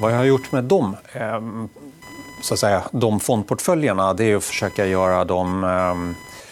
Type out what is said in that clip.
Vad jag har gjort med dem eh, så att säga, de fondportföljerna det är att försöka göra dem ehm,